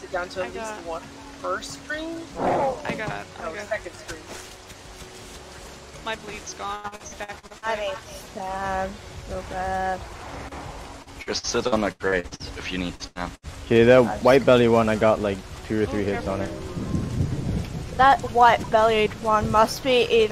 down to at I least got... one first screen. I got. I got. second screen. My bleed's gone. I'll be back in the fight. I need sad. so bad. Just sit on a crate if you need stab. Okay, that white belly one I got like two or three hits on it. That white-bellied one must be either